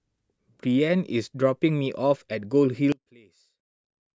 Breann is dropping me off at Goldhill Place